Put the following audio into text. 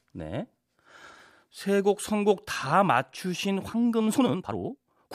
네. 세곡 선곡 다 맞추신 황금손은 바로